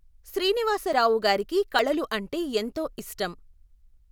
శ్రీనివాసరావు గారికి కళలు అంటే ఎంతో ఇష్టం.